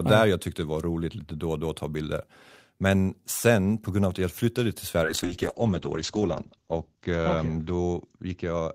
där jag tyckte det var roligt lite då och då att ta bilder. Men sen, på grund av att jag flyttade till Sverige, så gick jag om ett år i skolan. Och eh, okay. då gick jag